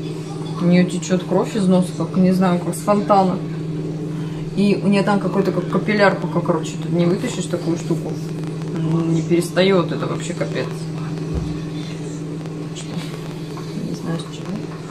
У нее течет кровь из носа, как, не знаю, как с фонтана. И у нее там какой-то как капилляр пока, короче, тут не вытащишь такую штуку. Ну, не перестает, это вообще капец. Что? Не знаю, с чего.